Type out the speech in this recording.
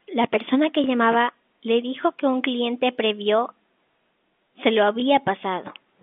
La persona que llamaba le dijo que un cliente previo se lo había pasado.